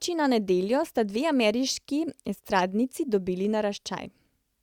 na nedeljo sta dve ameriški estradnici dobili naraščaj.